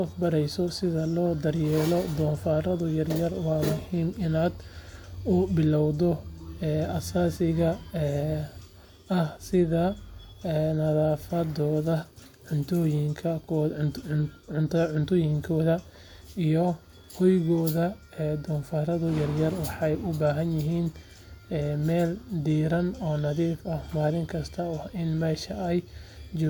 qof barayso sida loo daryeelo doofaarro yaryar waa muhiim inaad u bilowdo asaasiga ahsida nadaafaddooda cuntooyinkooda iyo hoygooda doofaarro yaryar waxay u baahan yihiin meel diiran oo nadiif ah maalin kasta waa in meesha ay